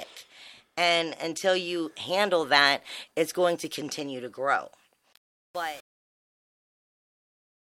And until you handle that, it's going to continue to grow. But it's spiritual, not